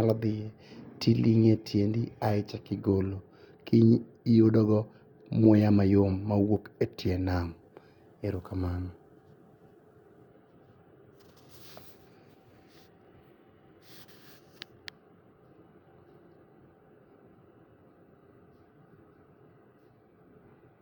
tiling'e tiendi ae ichako igolo kiyudogo muya mayom mawuok etie nam. Erokamano.